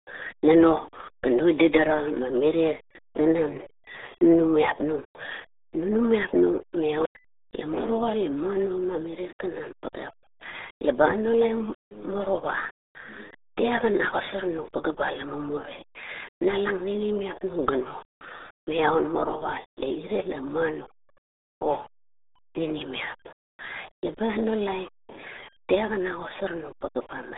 nunuo gano dadarakang orie ninimiap nung. Nunumiap nu9ng me ai morowa lamuano mamirar ganam pageap. Leba anolaiong morowa talagan agosor nung pagea ba ila mumuri. Nalang ninimiap nung gano meaun morowa iriet la muano ninimiap. Eba onolaiang talagan ogosar nung pageaba